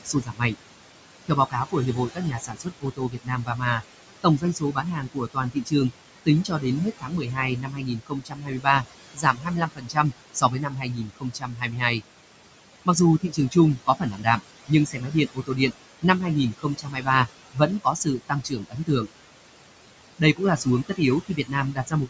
sụt giảm mạnh. Theo báo cáo của Hiệp hội các nhà sản xuất ô tô Việt Nam VAMA, tổng doanh số bán hàng của toàn thị trường tính cho đến hết tháng 12 năm 2023 giảm 25% so với năm 2022. Mặc dù thị trường chung có phần ảm đạm, nhưng xe máy điện ô tô điện năm 2023 vẫn có sự tăng trưởng ấn tượng. Đây cũng là xu hướng tất yếu khi Việt Nam đặt ra mục